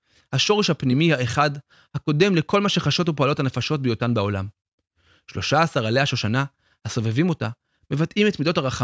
השורש הפנימי האחד, הקודם לכל מה שחשות ופועלות הנפשות בהיותן בעולם. שלושה עשר עליה שושנה, הסובבים אותה, מבטאים את מידות הרחמים